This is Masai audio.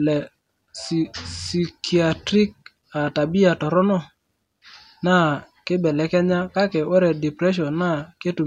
le Psychiatric aa tabia toronok, naa keibelekenya kake ore depression naa ketumi